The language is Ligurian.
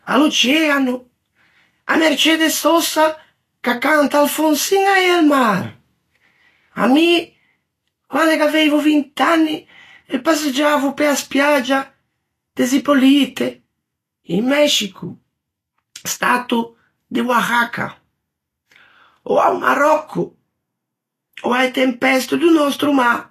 à l'oceano, à Mercedes Sosa ch'a canta "Alfonsina y el mar", à mi quande gh'aveivo vint'anni e passaggiavo pe-a spiagia de Zipolite, in Mescico, stato de Oaxaca, a-o Maròcco. Ò a-e tempeste do nòstro mâ.